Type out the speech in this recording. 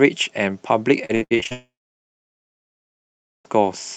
beverage and public education scores